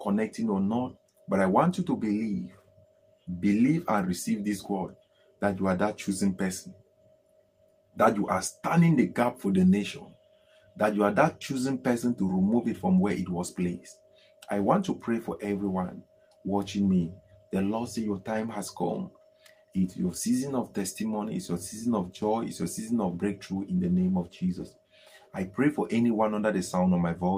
connecting or not? But I want you to believe, believe and receive this word that you are that chosen person, that you are standing the gap for the nation, that you are that chosen person to remove it from where it was placed. I want to pray for everyone watching me. The Lord say your time has come. It's your season of testimony, it's your season of joy, it's your season of breakthrough in the name of Jesus. I pray for anyone under the sound of my voice